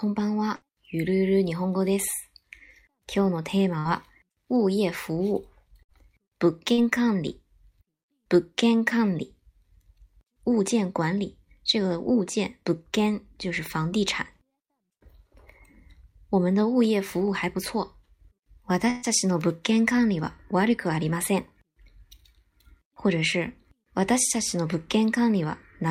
んばんは。ゆるゆる日本語です。今日のテーマは、物業服務、物件管理、物件管理、物件管理。这个物件物件就是房地产。我们的物业服务还不错。私たちの物件管理は悪くありません。或者是、私たちの物件管理はな